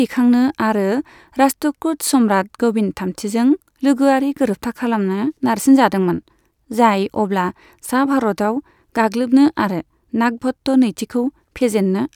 दैखांनो आरो राष्ट्रकुट सम्राट गभिन्द थामथिजों लोगोआरि गोरोबथा खालामनो नारसिनजादोंमोन, जाय अब्ला सा भारतआव गाग्लोबनो आरो नागभट्ट नैथिखौ फेजेननो